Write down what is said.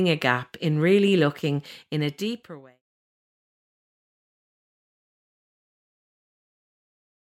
a gap in really looking in a deeper way and giving much more time to issues that affected women. 2015